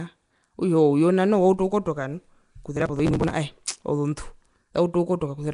okutja ouyona noho wautuokukotoka nu okuzira pozoimwe imbo nao aaee mxiii ozondu zautu okukotoka okuza